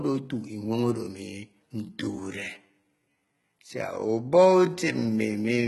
mi